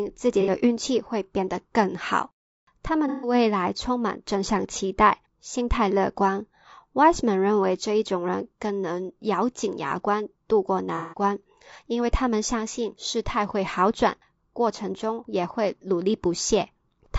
自己的运气会变得更好。他们未来充满正向期待，心态乐观。Wiseman 认为这一种人更能咬紧牙关度过难关，因为他们相信事态会好转，过程中也会努力不懈。他